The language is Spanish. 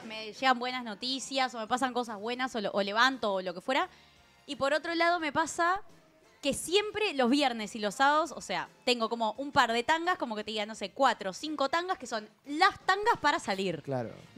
me, llegan buenas noticias o me pasan cosas buenas o, levanto o lo que fuera. Y por otro lado me pasa que siempre los viernes y los sábados, o sea, tengo como un par de tangas, como que te diga, no sé, cuatro o cinco tangas que son las tangas para salir. Claro.